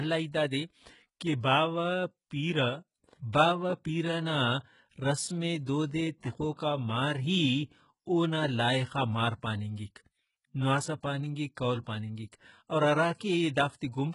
بھلا ہیت دادے کہ باوہ پیرہ باوہ نا پیرہ نا رسم ئے دود ئے تخوکا مار ہی اونا لائخا مار پاننگک، نواسہ پاننگک قول پاننگ اور ہراکہ دافتے گم